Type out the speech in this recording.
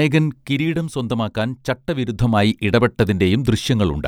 നായകൻ കിരീടം സ്വന്തമാക്കാൻ ചട്ടവിരുദ്ധമായി ഇടപെട്ടതിന്റെയും ദൃശ്യങ്ങളുണ്ട്